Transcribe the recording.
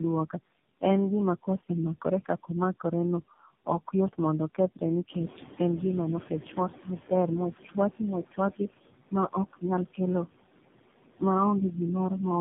aduoka. En gima kose makore kako makore no, ok yot mondo okethre. Nikech en gima nosechwak maber, mochwaki mochwaki ma ok nyal kelo, ma onge gimoro ma